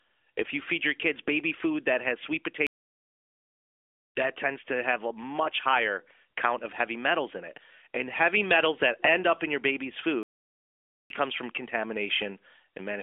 if you feed your kids baby food that has sweet potatoes that tends to have a much higher count of heavy metals in it. And heavy metals that end up in your baby's food comes from contamination and